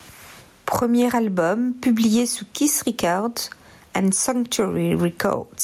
Premièr album publié sous Kiss Records et Sanctuary Records.